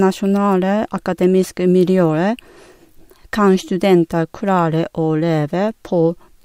internasjonale akademiske miljøet kan studenter klare å leve på